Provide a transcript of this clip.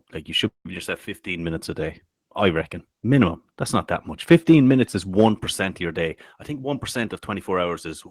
like you should giving yourself 15 minutes a day. I reckon minimum. That's not that much. 15 minutes is 1% of your day. I think 1% of 24 hours is